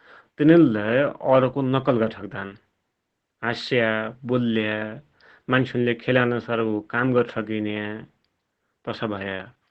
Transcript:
तिनुनलै औरको नक्कल गरि सक्दान, हास्या, बोल्या, मान्सुनाले खेल्या अन्सारको काम गरि सकिन्या तसा भया।